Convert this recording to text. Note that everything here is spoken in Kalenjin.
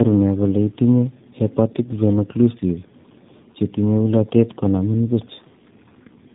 ne kole itinye Hepatic venoocclusive che tinye ulatet konamin puch.